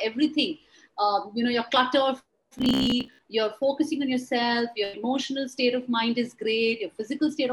everything um, you know you're clutter free you're focusing on yourself your emotional state of mind is great your physical state